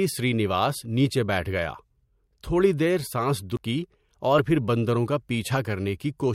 سرینواس نیچے بیٹھ گیا، تھوڑی دیر سانس درستکی اور پھر بندروں کا پیچھا کرنے کی